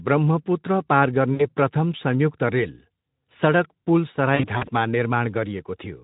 ब्रह्मपुत्र पार गर्ने प्रथम संयुक्त रेल, सडक पुल सराइघाटमा निर्माण गरिएको थियो।